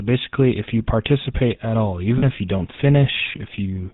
basically, if you participate at all, even if you don't finish, if you